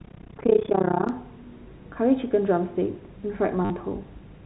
Kueh Syara Curry Chicken drumstick and Fried Mantou